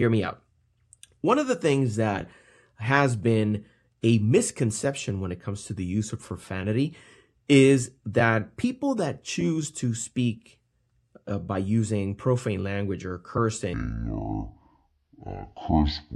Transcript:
me out. One of the things that has been a misconception when it comes to the use of profanity is that people that choose to speak uh, by using profane language or cursing or uh, curse